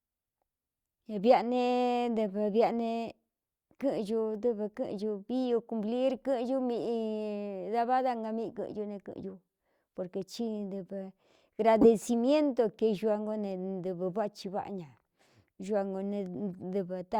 ñaviꞌꞌa ne ɨv viꞌane kɨꞌɨn ñu dɨvɨ kɨꞌɨn u vii ukūnpliir kɨ̄ꞌɨn ñú miꞌi da vadá nga míꞌi kɨꞌɨn ñu ne kɨ̄ꞌɨn ñu porqē tí dɨvɨ gradecimiéntu kéñu a ngo ne dɨvɨ váꞌachi váꞌa ña ñua ngo nedɨvɨ ta